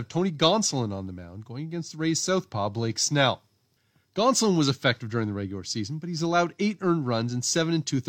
have Tony Gonsolin on the mound going against the Rays Southpaw Blake Snell. Gonsolin was effective during the regular season, but he's allowed eight earned runs in seven and two